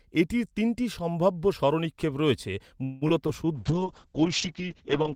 এটির তিনটি সম্ভাব্য স্বরনিক্ষেপ রয়েছে, মূলত শুদ্ধ, কৈশিকি এবং